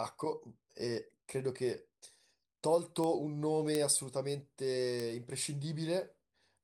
l'attacco. E credo che tolto un nome assolutamente imprescindibile,